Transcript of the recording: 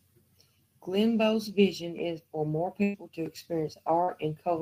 Glenbow's vision is for more people to experience art and